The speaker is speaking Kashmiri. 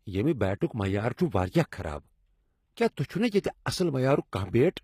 ییمِہ بِیٹُک معیار چھ واریاہ خراب۔ کیا تۄہہ چھو نہٕ ییٚتہ اصل معیارک کانٛہہ بیٹ؟